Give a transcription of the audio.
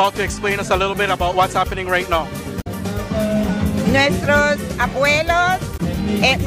about to explain us a little bit about what's happening right now. Nuestros abuelos eh,